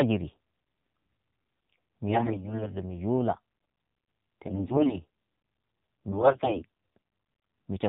Fajiri, mi yahai julurde mi njula, to mi juli mi wartowai, mi